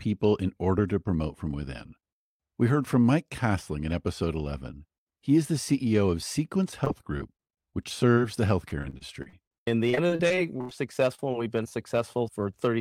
people in order to promote from within. We heard from Mike Cassling in episode 11. He is the CEO of CQuence Health Group, which serves the healthcare industry. In the end of the day, we're successful and we've been successful for